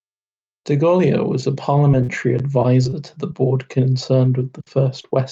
Desaguliers was a parliamentary adviser to the board concerned with the first